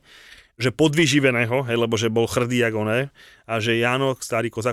že podvyživeného, hej, lebo že bol chrdý jak one, a že Jano, starý kozák